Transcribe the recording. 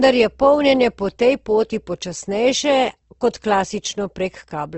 Vendar je polnjenje po tej poti počasnejše kot klasično prek kabla.